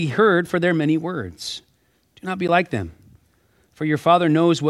heard for their many words. Do not be like them, for your Father knows what